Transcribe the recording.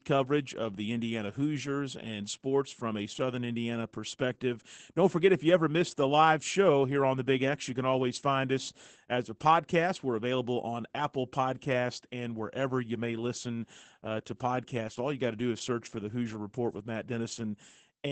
coverage of the Indiana Hoosiers and sports from a Southern Indiana perspective. Don't forget if you ever missed the live show here on the Big X, you can always find us as a podcast. We're available on Apple Podcast and wherever you may listen uh, to podcasts. All you got to do is search for the Hoosier Report with Matt Denison